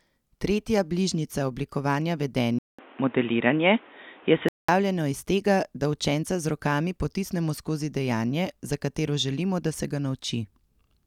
Tretja bližnjica oblikovanja vedenja, modeliranje, je sestavljeno iz tega, da učenca z rokami potisnemo skozi dejanje, za katero želimo, da se ga nauči.